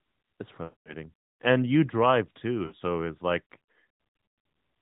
it's frustrating. And you drive too, so it's like,